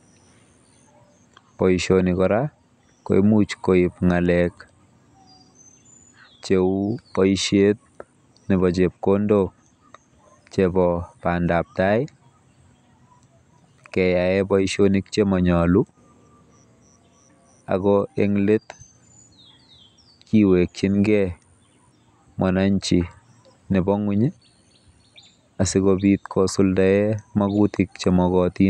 Boisiet neuni kora koimuch koib ng'alek cheu boisetab chepkondok chebo bandabtai keyae boisionik chemanyolu ako eng let kiwekchingei mwananchi nebo ng'ony asikobit kosuldae magutik chemokotin.